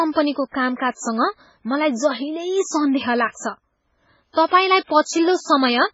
कम्पनीको कामकाजसँग मलाई जहिल्यै सन्देह लाग्छ। तपाईँलाई पछिल्लो समय